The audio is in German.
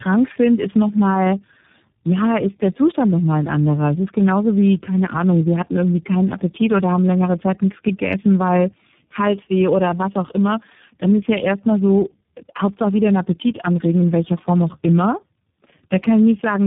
krank sind, ist nochmal, ja, ist der Zustand nochmal ein anderer. Es ist genauso wie, keine Ahnung, sie hatten irgendwie keinen Appetit oder haben längere Zeit nichts gegessen, weil Halsweh oder was auch immer. Dann ist ja erstmal so, Hauptsache wieder ein Appetit anregen, in welcher Form auch immer. Da kann ich nicht sagen,